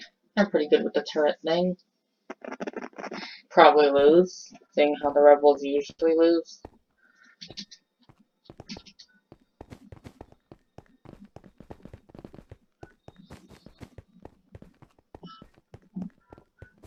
I'm pretty good with the turret thing. Probably lose, seeing how the rebels usually lose.